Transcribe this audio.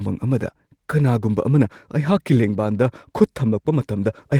ꯎꯃꯪ ꯑꯃꯗ ꯀꯅꯥꯒꯨꯝꯕ ꯑꯃꯅ ꯑꯩꯍꯥꯛꯀꯤ ꯂꯦꯡꯕꯥꯟꯗ ꯈꯨꯠ ꯊꯝꯃꯛꯄ ꯃꯇꯝꯗ